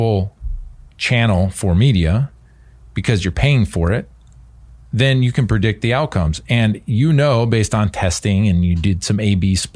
channel for media because you're paying for it, then you can predict the outcomes. And you know, based on testing and you did some A B